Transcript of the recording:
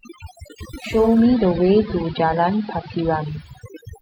show me the way to Jalan Pasiran